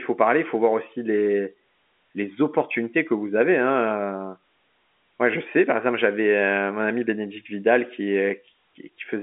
faut parler. Il faut voir aussi les, les opportunités que vous avez. Hein. Moi, je sais, par exemple, j'avais euh, mon ami Bénédicte Vidal qui, qui,